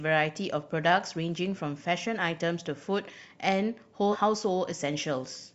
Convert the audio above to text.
variety of products ranging from fashion items to food and hole household essentials